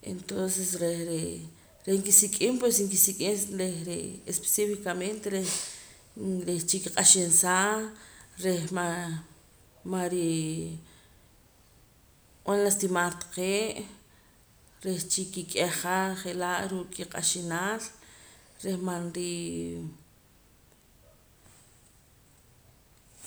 entonces reh ree' reh nkisik'im pues nkisik'im reh ree' especificamente reh reh chi'kiq'axiin saa reh man marii b'an lastimar taqee' reh chiki'k'eja je'laa' ruu' kiq'axinaal ren man rii